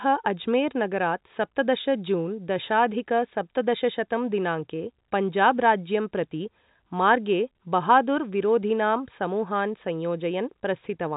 अज्मेर् नगरात् सप्तदश जून् दशाधिक सप्तदशशतं दिनाङ्के पञ्जाब् राज्यं प्रति, मार्गे बहादुर् विरोधिनां समूहान् संयोजयन् प्रस्थितवान्।